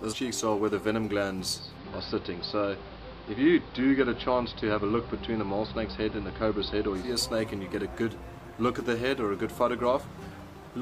those cheeks are where the venom glands are sitting. So if you do get a chance to have a look between the mole snake's head and the cobra's head, or you see a snake and you get a good look at the head or a good photograph,